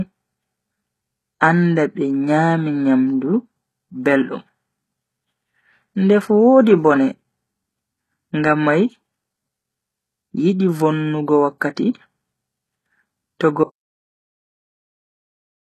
anda be nyami nyamdu beldum. ndefu wodi bone ngam mai yidi vonnugo wakkati to